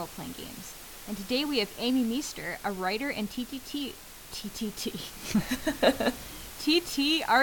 playing games. And today we have Aimee Meester, a writer and TTT. TTT. TTRPG